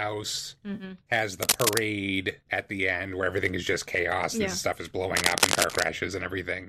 House mm-hmm. has the parade at the end where everything is just chaos and yeah. stuff is blowing up and car crashes and everything.